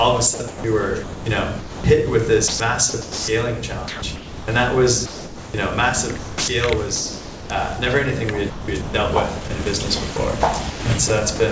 all of a sudden we were, you know, hit with this massive scaling challenge. And that was, you know, massive scale was uh, never anything we had, we had dealt with in business before. And so that's been,